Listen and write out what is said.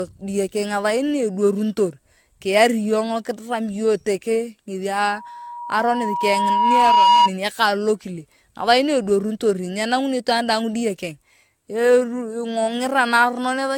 deyee keng kiari iyong kirami iyong eteke aronith keng ngina ni eronia neni ngathain na eduarinitor nyenanguni itawaan dang diyete keng eeru ingirangira